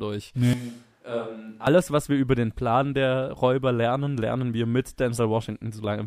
dadurch. Nee. Ähm, alles, was wir über den Plan der Räuber lernen, lernen wir mit Denzel Washington, solange,